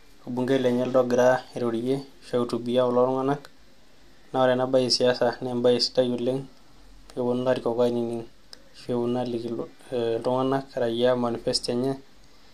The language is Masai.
orbungei lenye elde ogira airorie ashu aihutubia kulo tung'anak naa ore ena baye e siasa na embaye sidai oleng peeponu ilarikok ainining ashu eponu aaliki iltunganak raiaa manifesto enye